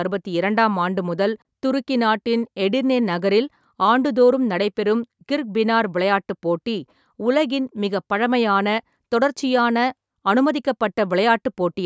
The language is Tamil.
அறுபத்தி இரண்டாம் ஆண்டு முதல் துருக்கி நாட்டின் எடிர்னே நகரில் ஆண்டுதோறும் நடைபெறும் கிர்க்பினார் விளையாட்டுப் போட்டி, உலகின் மிகப் பழமையான தொடர்ச்சியான, அனுமதிக்கப்பட்ட விளையாட்டுப்